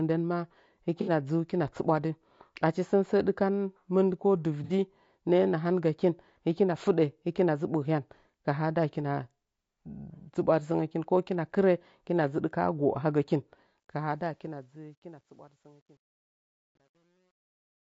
mɨndən ma hɨkina dzu hɨkina tsɨbwadɨ achi sən sə ɗɨkan mɨn dɨvdi nəə nahangakin hɨkina a fɨdə hɨkina dzɨ ɓuhyan kaha ndakina tsibwadt səngəkin ko kina kɨro kina dzɨ ɗekə'ə a goo a hagəkin ka ha, ndakina dzi tsɨbwadɨ səngə kin ndagəuni utmoma